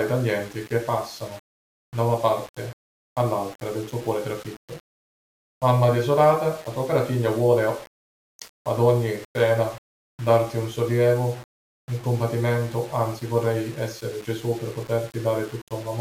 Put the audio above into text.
taglienti che passano da una parte all'altra del tuo cuore trafitto. Mamma desolata, la tua cara figlia vuole ad ogni pena darti un sollievo, un compatimento, anzi vorrei essere Gesù per poterti dare tutto